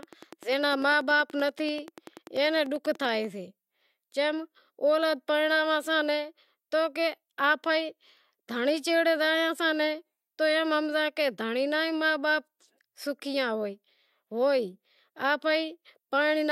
زے نا ما باپ نتھی اے نا ڈوکھ تھیسے چم کہ اولاد پرنڑاواساں تو ئے آپیں تو ای ہمزاں کہ دہنڑی نا ما باپ سوکھی ہوئیں آپئے پرنڑنا